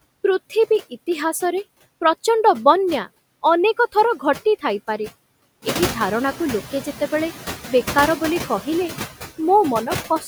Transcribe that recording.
ପୃଥିବୀ ଇତିହାସରେ ପ୍ରଚଣ୍ଡ ବନ୍ୟା ଅନେକ ଥର ଘଟିଥାଇପାରେ, ଏହି ଧାରଣାକୁ ଲୋକେ ଯେତେବେଳେ ବେକାର ବୋଲି କହିଲେ, ମୋ ମନ